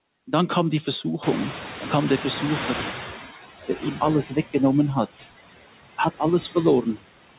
dann kam die Versuchung. Dann kam der Versucher, der ihm alles weggenommen hat. Er hat alles verloren.